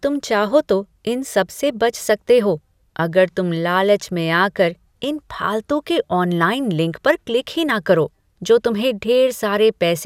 तुम चाहो तो इन सबसे बच सकते हो, अगर तुम लालच में आकर इन फालतू के ऑनलाइन लिंक पर क्लिक ही ना करो, जो तुम्हें ढेर सारे पैसे